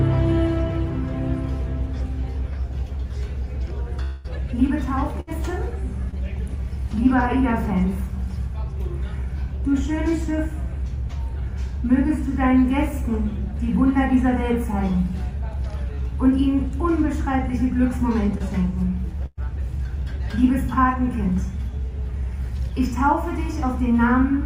Taufgäste, liebe AIDA-Fans, du schönes Schiff, mögest du deinen Gästen die Wunder dieser Welt zeigen und ihnen unbeschreibliche Glücksmomente schenken. Liebes Patenkind, ich taufe dich auf den Namen